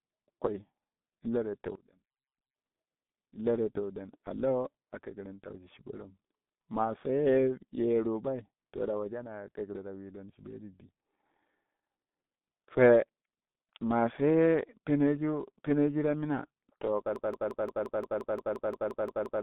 kwi illorai teu ɗea, illorei teu ɗen a lewo akekkren tau shi shiɓoron maa fwe dee ruuɓai to ta wejani akekkren wilou shiɓo fwei ti bi fwe maa fwee peneju peneju ta mina to kɛ